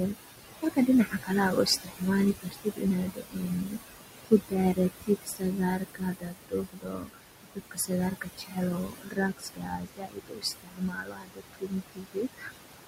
Halka dinaca kale ad uistacmali kartit kudaratit sagarka hadad duqdo, dadka sagarka jecel oo dragska said uu istacmalan hadad kamid tihid,